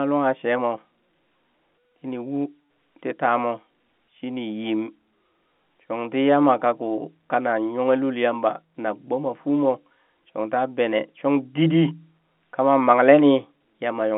lungha sheee moo niii uu ti tamu shini yim, shong tii yama kakoo kanan yonghe lul yamba na gbomaa fuu mo shoon taa bene shong didi kamoo nang leeni yama shong